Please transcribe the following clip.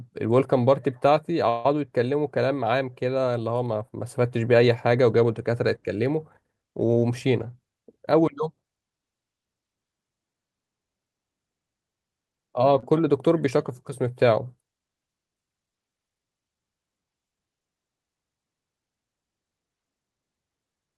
الويلكم بارتي بتاعتي قعدوا يتكلموا كلام عام كده اللي هو ما ما استفدتش بيه أي حاجة وجابوا الدكاترة يتكلموا ومشينا أول يوم اه كل دكتور بيشكر في القسم بتاعه